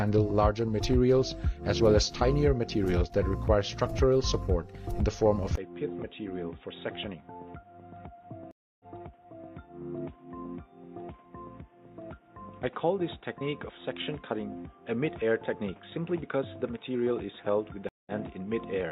handle larger materials as well as tinier materials that require structural support in the form of a pith material for sectioning. I call this technique of section cutting a mid-air technique simply because the material is held with the hand in mid-air.